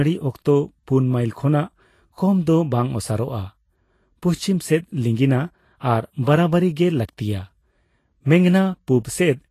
ᱚᱠᱛᱚ ᱯᱩᱱ ᱢᱟᱭᱤᱞ ᱠᱷᱚᱱᱟᱜ ᱠᱚᱢ ᱫᱚ ᱵᱟᱝ ᱚᱥᱟᱨᱚᱜᱼᱟ, ᱯᱩᱪᱷᱤᱢ ᱥᱮᱫ ᱞᱤᱸᱜᱤᱱᱟ ᱟᱨ ᱵᱟᱨᱟᱵᱟᱨᱤ ᱜᱮ ᱞᱟᱹᱠᱛᱤᱭᱟ ᱢᱮᱜᱷᱱᱟ ᱯᱩᱵᱽᱥᱮᱫ